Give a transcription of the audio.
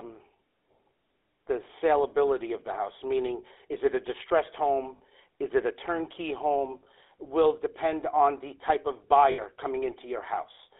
the salability of the house, meaning is it a distressed home? Is it a turnkey home? will depend on the type of buyer coming into your house.